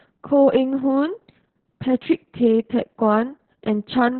Koh Eng Hoon Patrick Tay Teck Guan and Chan